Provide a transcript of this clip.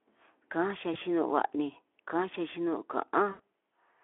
ka'anj xihia xinun' ba'ninj, ka'anj xihia xihia ka'anj.